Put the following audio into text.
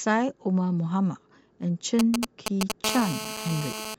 Syed Omar Mohamed and Chen Kezhan Henri